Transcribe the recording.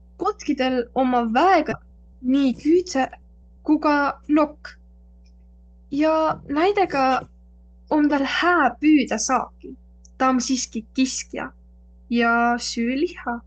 Kotkidõl ommaq väega nii küüdse ku ka nokk. Ja näidega om täl hää püüdäq saaki Tä om siski kiskja ja süü lihha.